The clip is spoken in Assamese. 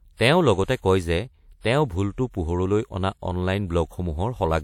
তেওঁ লগতে কয় যে তেওঁ ভুলটো পোহৰলৈ অনা অনলাইন ব্লগসমূহৰ শলাগ